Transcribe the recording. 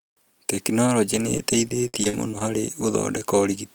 Tekinoronjĩ nĩ ĩteithĩtie mũno harĩ gũthondeka ũrigitani.